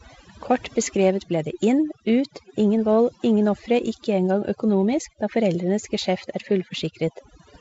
Kort beskrevet ble det inn, ut, ingen vold, ingen ofre, ikke engang økonomisk, da foreldrenes geskjeft er fullforsikret.